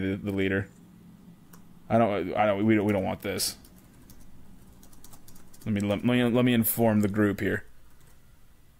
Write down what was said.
the, the leader. I don't. I don't. We don't. We don't want this. Let me let, me let me inform the group here.